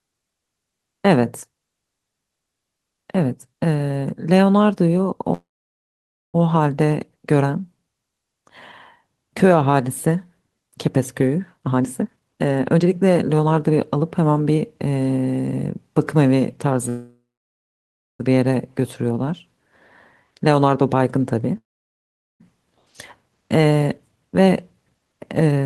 Evet. Evet, eee, Leonardo'yu o halde gören köy ahalisi, Kepez köyü ahalisi. eee, öncelikle Leonardo'yu alıp hemen bir eee, bakım evi tarzı bir yere götürüyorlar. Leonardo baygın tabii. Eee, ve eee,